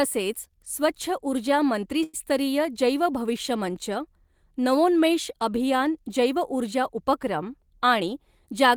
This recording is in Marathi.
तसेच स्वच्छ ऊर्जा मंत्रीस्तरीय जैव भविष्य मंच, नवोन्मेष अभियान जैवऊर्जा उपक्रम आणि